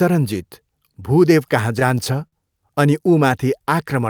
सरनजित भूदेवकहाँ जान्छ अनि ऊमाथि आक्रमण